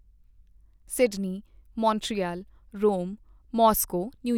Sydney Montreal Rome Moscow